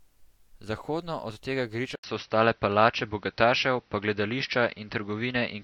Zahodno od tega griča so stale palače bogatašev pa gledališča in trgovine in